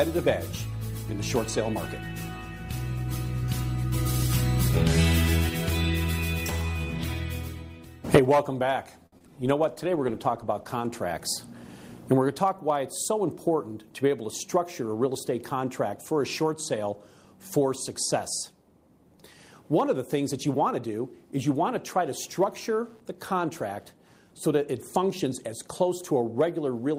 competitive edge in the short sale market. Hey, welcome back. You know what? Today we're going to talk about contracts. And we're going to talk why it's so important to be able to structure a real estate contract for a short sale for success. One of the things that you want to do is you want to try to structure the contract so that it functions as close to a regular real